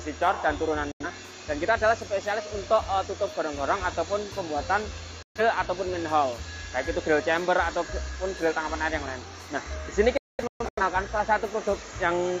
besi cor dan turunannya. Dan kita adalah spesialis untuk uh, tutup gorong-gorong ataupun pembuatan grill ataupun manhole. Baik itu grill chamber ataupun grill tangkapan air yang lain. Nah, di sini kita akan memperkenalkan salah satu produk yang